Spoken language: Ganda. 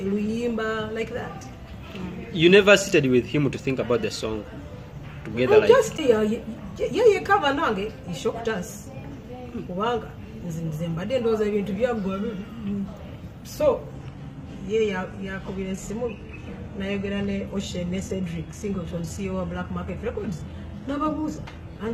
luyimba like that you never sited with him to think about the song togetherjust yeye yeah, yeah, yeah, yeah, cover nange he shocked us kubanga hmm. zimbadendoza ebintu byaggwa so ye yakubira esimu nayogera ne ocean ne cedric singleton ceo wa black market records nababuuza